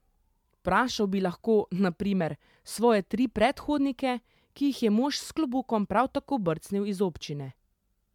Vprašal bi lahko, na primer, svoje tri predhodnike, ki jih je mož s klobukom prav tako brcnil iz občine.